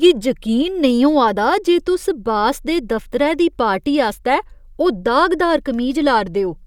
जकीन नेईं होआ दा जे तुस बास दे दफतरै दी पार्टी आस्तै ओह् दागदार कमीज ला 'रदे ओ।